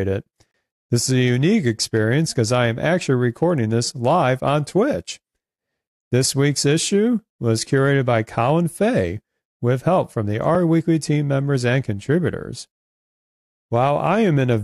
it. This is a unique experience because I am actually recording this live on Twitch. This week's issue was curated by Colin Fay with help from the R Weekly team members and contributors. While I am in a